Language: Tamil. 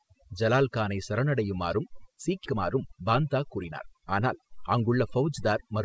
ஜலால் கானை சரணடையுமாறும் சீக்கிய விடுவிக்குமாறும் பாந்தா கூறினார் ஆனால் அங்குள்ள ஃபவுஜ்தார்